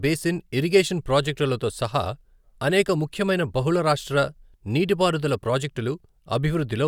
basin irrigation ప్రాజెక్టులతో సహా అనేక ముఖ్యమైన బహుళ రాష్ట్ర నీటిపారుదల ప్రాజెక్టులు అభివృద్ధిలో